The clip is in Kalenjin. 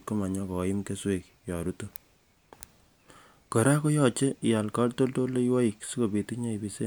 komanyokoim keswek yon rutu. Kora koyoche ial katoldoiyowoek sikobit inyebisen